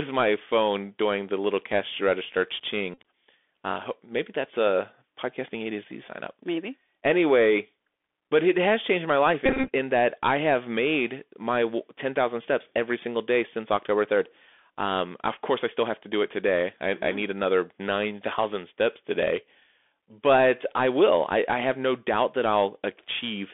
was my phone doing the little cash register ching uh, maybe that's a podcasting Z sign up. Maybe. Anyway, but it has changed my life in in that I have made my ten thousand steps every single day since October third. Um, of course, I still have to do it today. I, mm-hmm. I need another nine thousand steps today, but I will. I, I have no doubt that I'll achieve